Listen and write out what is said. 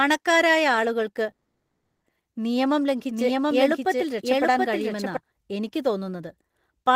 പണക്കാരായ ആളുകൾക്ക് നിയമം ലംഘിച്ച് എളുപ്പത്തിൽ രക്ഷപ്പെടാൻ കഴിയുമെന്നാ എനിക്ക് തോന്നുന്നുന്നത്.